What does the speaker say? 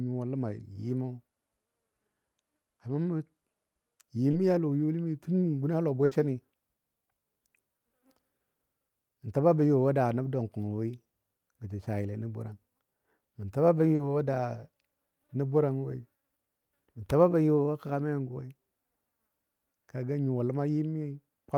nyuwa ləma yɨmo. A bʊmbɔ yɨm ni a lɔ youlini tun mə gun a lɔ bwesəni mə tababɔ yɔ wo a daa nəb dwankʊng woi gə jə saile nən borang, mə taba bɔ yɔ wo a daa nəborang woi, mə tababɔ yɔ wo a kəga mai unguwai. Ka ga nyuwa ləma. yɨmni